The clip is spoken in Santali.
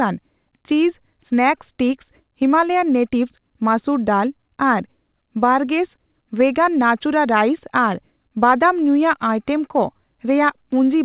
ᱪᱤᱡ snack sticks, Himalayan natives masoor dal ᱟᱨ ᱵᱳᱨᱜᱮᱥ ᱵᱷᱮᱜᱟᱱ ᱱᱟᱪᱩᱨᱟ ᱨᱟᱭᱤᱥ ᱟᱨ ᱵᱟᱫᱟᱢ ᱧᱩᱭᱟᱜ ᱟᱭᱴᱮᱢ ᱠᱩ ᱨᱮᱭᱟᱜ ᱯᱩᱧᱡᱤ